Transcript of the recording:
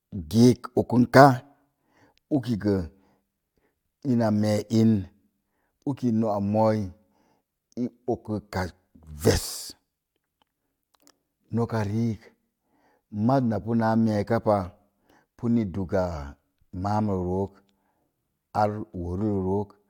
gek okun ka uki ge ina mee n uki nó a mai i okkən ves noka riik maz na pi na mee ka pa uni dúga maam de rook ar óluu rə roo